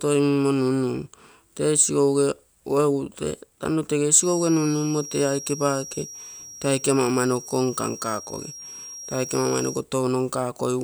toi numnum. Te isigougego egu te etano tege isigouge numnumo tee aike paake tee aike ama-amanoko nkankakogi. Tee aike paake ama-amanoko tou nko-nkoginne.